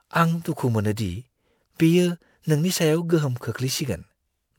आं दुखु मोनो दि बेयो नोंनि सायाव गोहोम गोग्लैसिगोन।